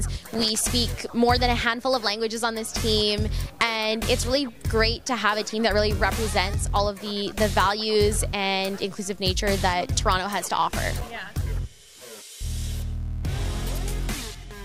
We speak more than a handful of languages on this team, and it's really great to have a team that really represents all of the, the values and inclusive nature that Toronto has to offer. Yeah.